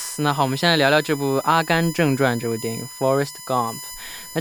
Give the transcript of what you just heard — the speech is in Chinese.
那好，我们现在聊聊这部《阿甘正传》这部电影《f o r e s t Gump》。那